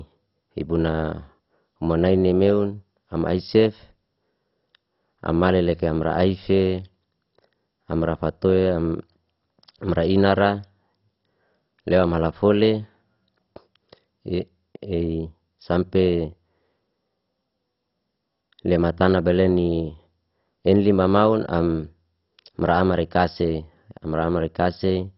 ibuna muanaini meun. Am aisef am aleleke amra aife, amra fatoya am- amra inara, leo am malafole ei sampe lematana beleni enli mamaun, am amra ra kase amra ra kase.